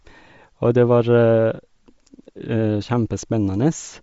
Og det var kjempespennende.